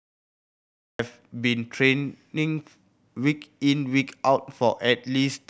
have been training week in week out for at least